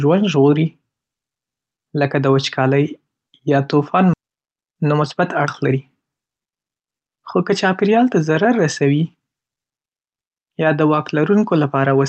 ژوند ژغوري، لکه د وچکالۍ یا طوفان نو مثبت اړخ لري. خو که چاپېریال ته ضرر رسوي یا د واک لرونکو لپاره